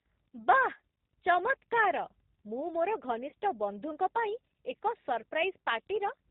ବାଃ, ଚମତ୍କାର! ମୁଁ ମୋର ଘନିଷ୍ଠ ବନ୍ଧୁଙ୍କ ପାଇଁ ଏକ ସରପ୍ରାଇଜ୍ ପାର୍ଟିର